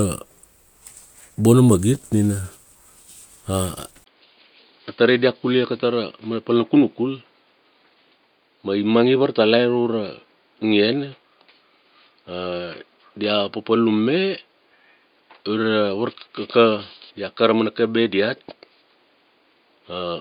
bona magit nina a tarai dia kul ia tara mana pal na kunukul, ma i mangi vartalai raura ngiene, dia papalum me ure ra varkaka. Dia ka ra umana kabai diat.